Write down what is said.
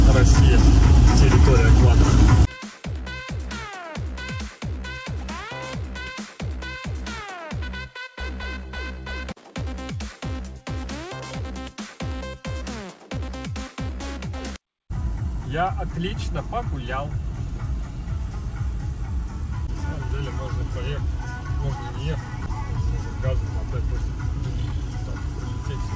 Я отлично погулял. На самом деле можно поехать, можно не ехать. Газом опять просто прилететь.